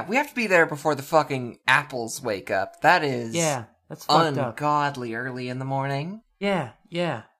we have to be there before the fucking apples wake up. That is yeah, that's ungodly early in the morning. Yeah, yeah.